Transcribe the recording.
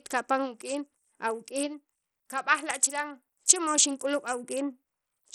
kapan wuk'in awuk'in kab'aj la' chiran chimod xink'ulub'a awuk'in